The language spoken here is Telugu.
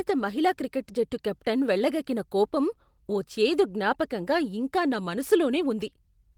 మహిళా క్రికెట్ జట్టు కెప్టెన్ వెళ్లగక్కిన కోపం ఓ చేదు జ్ఞాపకంగా ఇంకా నా మనసులోనే ఉంది.